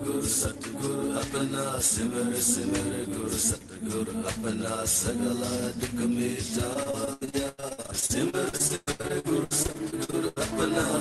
Guru Sat Guru Apana Simar Simar Guru Sat Guru Apana Sagala Dukamitaya Simmer Simmer Guru Sat Guru Apana